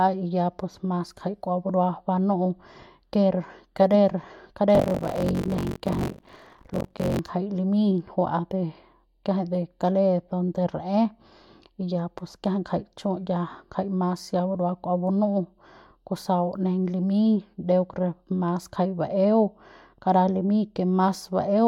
y ya pus mas ngjai kua burua banu'u ker kader kader re baei nejeiñ kiajai lo ke ngjai limiñ njua'a de kiajai de kale donde rae y ya pus kiajai ngjai chu ya ngjai mas ya burua kua banu'u kusau nejeiñ limiñ ndeuk re mas ngjai baeu kara limiñ ke ke mas baeu